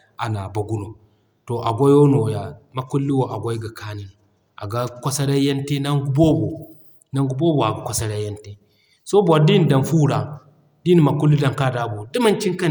ana bagu no. To a goyo nooya Makulli wo a goyo ga kaanu no aga kwasarey yaŋ te nagu boobo, nangu boobo aga kwasarey yaŋ te. Sohõ boro d'i na dan fuura d'i na Makulli do ka daabu, da manci ni